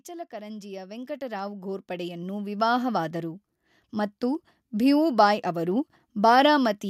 ಇಚಲಕರಂಜಿಯ ವೆಂಕಟರಾವ್ ಘೋರ್ಪಡೆಯನ್ನು ವಿವಾಹವಾದರು ಮತ್ತು ಭಿಉಬಾಯಿ ಅವರು ಬಾರಾಮತಿಯ